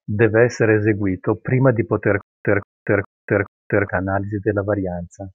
Deve essere eseguito prima di poter analisi della varianza.